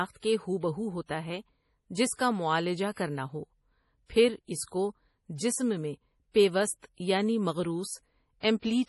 کے ہو بہو ہوتا ہے جس کا معالجہ کرناہو، پھر اس کو جسم میں پیوست یعنی مَـغرُوس ایمپیلیٹ